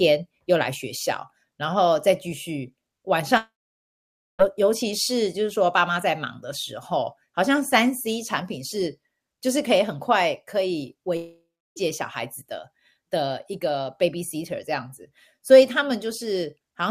天又来学校，然后再继续。晚上尤尤其是就是说，爸妈在忙的时候，好像三 C 产品是。”就是可以很快可以唯藉小孩子的的一个 baby sitter 这样子，所以他们就是好